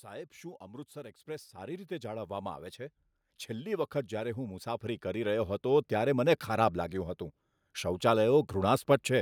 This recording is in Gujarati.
સાહેબ, શું અમૃતસર એક્સપ્રેસ સારી રીતે જાળવવામાં આવે છે? છેલ્લી વખત જ્યારે હું મુસાફરી કરી રહ્યો હતો ત્યારે મને ખરાબ લાગ્યું હતું. શૌચાલયો ઘૃણાસ્પદ છે.